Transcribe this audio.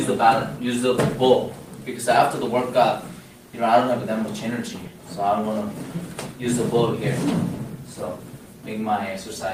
the ball, use the bow because after the workout, you know, I don't have that much energy, so I want to use the ball here. So make my exercise